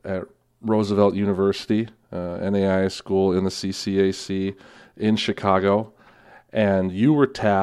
at Roosevelt University, uh, school in the CCAC in Chicago, and you were tasked